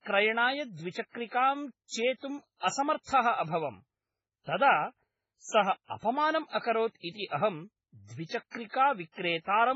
क्रयणाय द्विचक्रिकां चेतुम् असमर्थः अभवं तदा सः अपमानम् अकरोत् इति अहं द्विचक्रिकाविक्रेतारम्